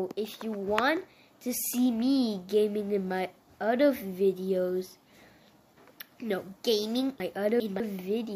if you want to see me gaming in my other videos, no, gaming in my other videos,